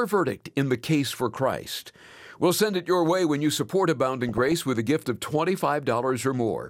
verdict in the case for Christ? We'll send it your way when you support Abounding Grace with a gift of $25 or more.